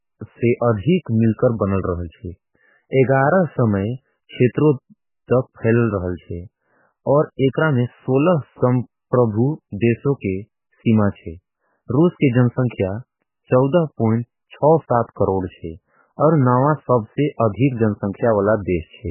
। मिलके बने रहल छे और एमे सोलह संप्रभु। देश के समूह छे रूस के जनसंख्या चौदह। प्वाइंट छौ सात करोड़ छे और दुनिया के नवा। सबसे अधिक जनसंख्या वाला देश छे।